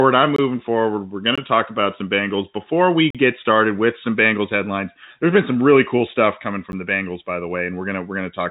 I'm moving forward. We're going to talk about some Bengals. Before we get started with some Bengals headlines, there's been some really cool stuff coming from the Bengals, by the way, and we're gonna we're gonna talk